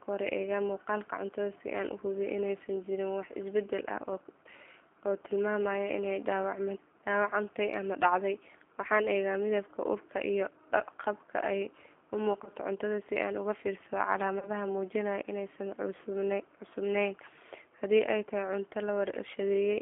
hore eegaa muuqaalka cuntada si aan u hubiyo inaysan jirin wax isbedel ah oo tilmaamaya inay dhaawacantay ama dhacay. Waxaan eegaa midabka, urka iyo qaabka ay u muuqato cuntada si aan uga fiirsado calaamadaha muujinaya inaysan cusubayn. Haddii ay tahay cunto la warshadeeyay